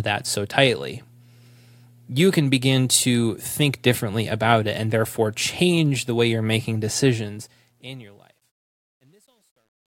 that so tightly, you can begin to think differently about it and therefore change the way you're making decisions in your life. And this all starts by